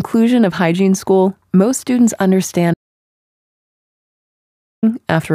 conclusion of hygiene school, most students understand morning, after